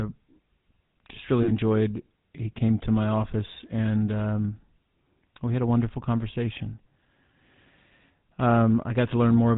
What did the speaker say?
I just really enjoyed. He came to my office and um, we had a wonderful conversation um, I got to learn more